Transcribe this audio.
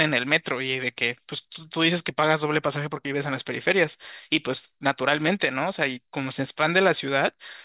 el metro y de que, pues, tú, tú dices que pagas doble pasaje porque vives en las periferias y pues naturalmente, ¿no? O sea, y como se expande la ciudad,